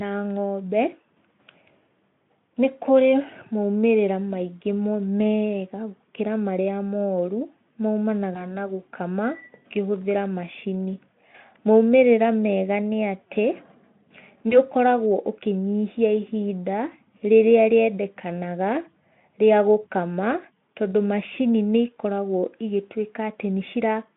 ngombe nĩ kũrĩ maũmĩrĩra maĩngĩ mũno mega gũkĩra marĩa morũ maũmanaga na gũkama ũkĩhũthĩra macini. Maũmĩrĩra mega nĩ atĩ nĩ ũkoragwo ũkĩnyĩhĩa ihĩnda rĩrĩa rĩendekanaga rĩa gũkama tondũ macini nĩ ikoragwo igĩtũĩka atĩ, nĩ cira